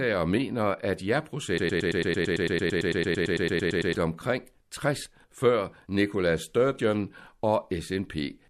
mener, at ja-procenten omkring 60, før Nicolas Sturgeon og SNP